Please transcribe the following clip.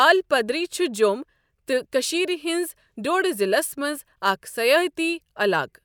بال پدری چھ جۆم تہٕ کٔشیٖر ہِنز ڈوڈٕ ضِلعس مَنٛز اَكھ صیٲتی عَلاقہٕ۔